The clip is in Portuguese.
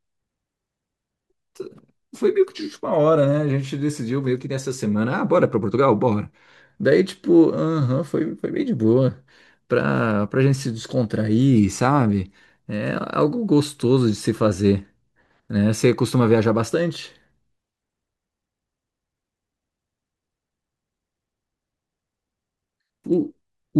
foi meio que de última hora, né? A gente decidiu meio que nessa semana, ah, bora para Portugal, bora. Daí, tipo, aham, foi, foi bem de boa. Pra, pra gente se descontrair, sabe? É algo gostoso de se fazer, né? Você costuma viajar bastante? U-